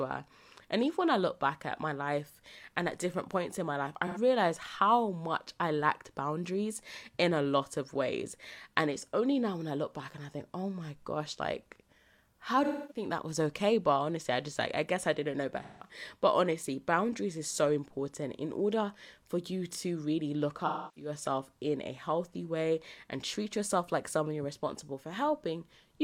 were and even when I look back at my life and at different points in my life, I realize how much I lacked boundaries in a lot of ways. And it's only now when I look back and I think, oh my gosh, like, how that was okay? But honestly, I just like, I guess I didn't know better. But honestly, boundaries is so important in order for you to really look yourself in a healthy way and treat yourself like someone you're responsible for helping.